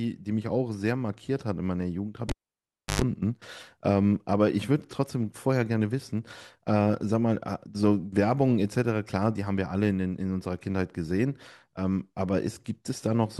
die, die mich auch sehr markiert hat in meiner Jugend, habe gefunden. Ähm, aber ich würde trotzdem vorher gerne wissen, äh, sag mal, äh, so Werbung etc., klar, die haben wir alle in, den- in unserer Kindheit gesehen. Ähm, aber ist, gibt es da noch so